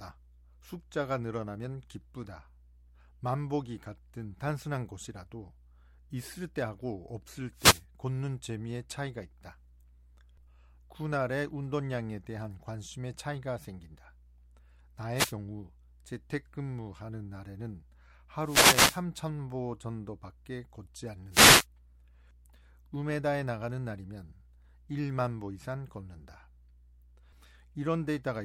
숫자가 늘어나면 기쁘다. 만보기 같은 단순한 곳이라도 있을 때하고 없을 때 걷는 재미의 차이가 있다. 그날의 운동량에 대한 관심의 차이가 생긴다. 나의 경우 재택근무하는 날에는 하루에 3,000보 정도밖에 걷지 않는다. 우메다에 나가는 날이면 1만 보 이상 걷는다. 이런 데이터가